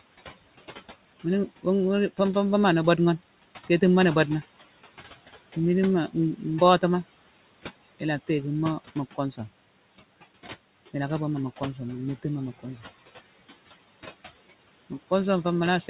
Wuni- n- won- wuni- fun- fun- fun- mane bude ghune, kétimoni budena, mmidima-mbotuma ila théékimo mu kunsuma. Ila ka bumo mu kunsuma, nhitimo mu kunsuma. Mu kunsune fune mula